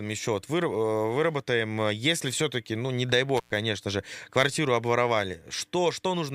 еще вот э, выработаем. Если все-таки, ну не дай бог, конечно же, квартиру обворовали, что, что нужно